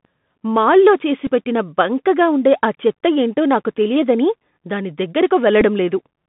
మాల్లో చేసిపెట్టిన బంకగా ఉండే ఆ చెత్త ఏంటో నాకు తెలియదని దాని దగ్గరకు వెళ్ళడం లేదు.